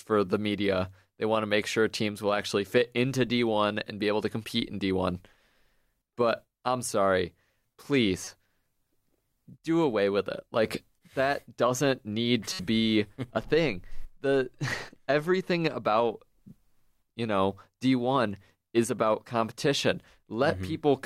for the media. They want to make sure teams will actually fit into D1 and be able to compete in D1. But I'm sorry, please do away with it. Like that doesn't need to be a thing. The everything about you know D1 is about competition. Let mm-hmm. people